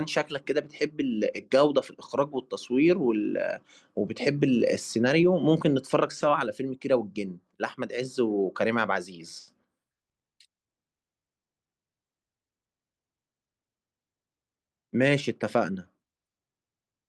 شكلك كده بتحب ال- الجودة في الإخراج والتصوير وال... وبتحب ال- السيناريو ممكن نتفرج سوا على فيلم كيرة والجن لأحمد عز وكريم عبد العزيز ماشي اتفقنا